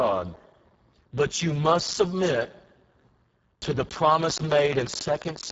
God, but you must submit to the promise made in 2